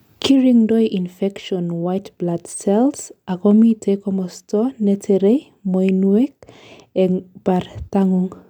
kiringdoi infection white blood cells akomitei komosto neterei moinwek en bortangung